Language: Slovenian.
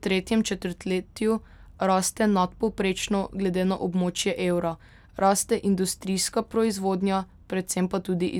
tretjem četrtletju raste nadpovprečno glede na območje evra, raste industrijska proizvodnja, predvsem pa tudi